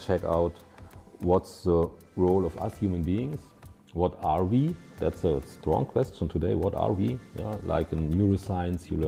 check out what's the role of us human beings, what are we? That's a strong question today, what are we? Yeah, like in neuroscience you